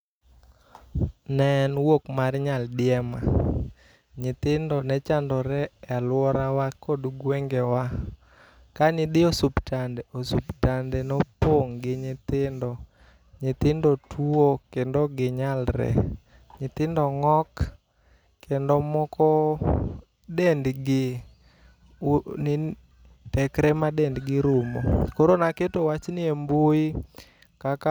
Ne en wuok mar nyaldiema. Nyithindo ne chandore e aluorawa kod gwengewa. Kani dhi e osuptande, osuptande nopong' gi nyithindo. Nyithindo tuo kendo ok ginyalre. Nyithindo ng'ok kendo moko dendgi tekre ma dendgi rumo. Koro naketo wach ni embui kaka